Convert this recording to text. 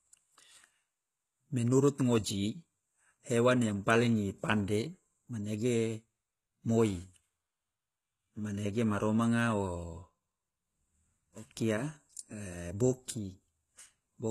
Menurut ngoji, hewan yang paling i pande manege moi, manege maromanga o kia e boki.